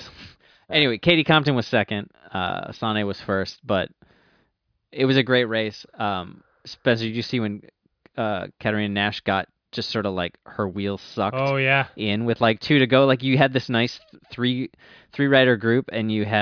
anyway, Katie Compton was second. Uh, Asane was first, but it was a great race. Um, Spencer, did you see when uh, Katerina Nash got just sort of like her wheels sucked? Oh yeah, in with like two to go. Like you had this nice three three rider group, and you had